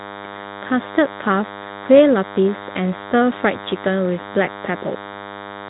Custard Puff Kue Lupis and Stir Fried Chicken with Black Pepper